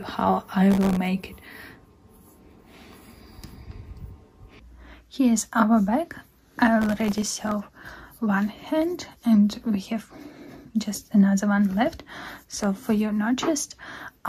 how I will make it here's our bag I already sew one hand and we have just another one left so for your notches